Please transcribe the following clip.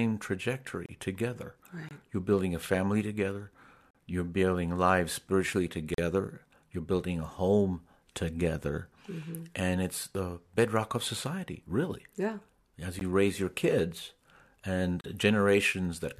trajectory together. Right. You're building a family together. You're building lives spiritually together. You're building a home together. Mm-hmm. And it's the bedrock of society, really. Yeah. As you raise your kids and generations that